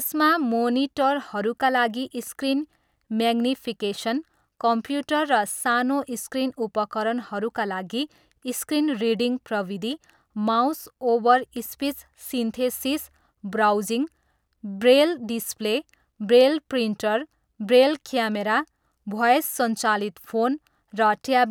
यसमा मोनिटरहरूका लागि स्क्रिन म्याग्निफिकेसन, कम्प्युटर र सानो स्क्रिन उपकरणहरूका लागि स्क्रिन रिडिङ प्रविधि, mouse over speech synthesis browsing, Braille display, Braille printer, Braille camera, voice सञ्चालित फोन, र